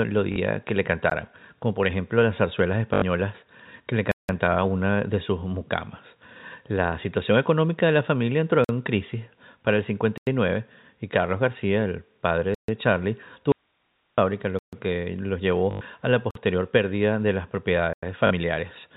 melodía que le cantaran, como por ejemplo las zarzuelas españolas que le cantaba una de sus mucamas. La situación económica de la familia entró en crisis para el 59 y Carlos García, el padre de Charlie, tuvo fábrica, lo que los llevó a la posterior pérdida de las propiedades familiares.